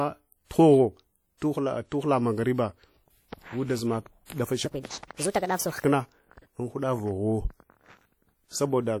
tuhigho tuhula magariba guɗazmak dafa shakwiɗe, zutaka daf surhukunna anhuda vohuwa saboɗa